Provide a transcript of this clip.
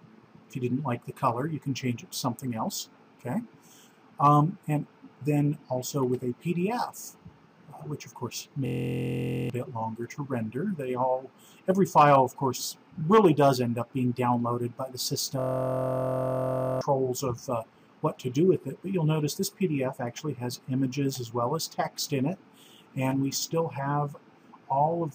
If you didn't like the color, you can change it to something else. Okay, um, And then also with a PDF, uh, which of course may bit longer to render. They all, every file of course really does end up being downloaded by the system controls of uh, what to do with it, but you'll notice this PDF actually has images as well as text in it, and we still have all of